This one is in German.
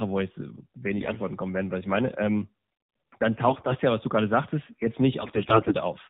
wo jetzt äh, wenig Antworten kommen werden, was ich meine, ähm, dann taucht das ja, was du gerade sagtest, jetzt nicht auf der Startseite auf.